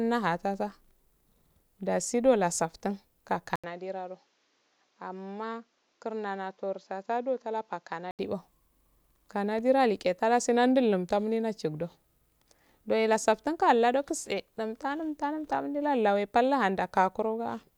nara taha dasi dola saftin qa kanadi raro amma kurnata sasado salasakanadi kanadi dalliqe tanasi nandi lanuta llina shinbdo doe nasaftin ani lado kise inmtu lumta lumta mundu ta lawe pal lahanda kakuro a